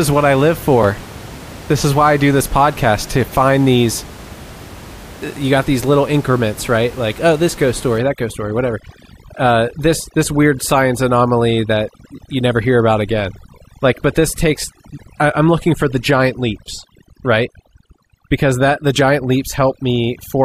is what I live for. This is why I do this podcast to find these you got these little increments, right? Like, oh, this ghost story, that ghost story, whatever. Uh, this this weird science anomaly that you never hear about again. Like, but this takes. I, I'm looking for the giant leaps, right? Because that the giant leaps help me form